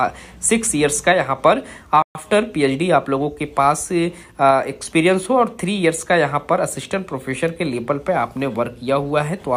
six years का यहाँ पर आफ्टर पी आप लोगों के पास एक्सपीरियंस हो और थ्री ईयर्स का यहाँ पर असिस्टेंट प्रोफेसर के लेवल पर आपने वर्क किया हुआ है तो आप